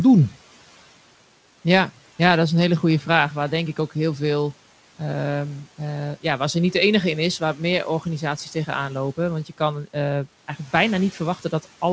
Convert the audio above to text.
doen? Ja, ja, dat is een hele goede vraag. Waar denk ik ook heel veel. Ehm, eh, ja, waar ze niet de enige in is, waar meer organisaties tegenaan lopen. Want je kan eh, eigenlijk bijna niet verwachten dat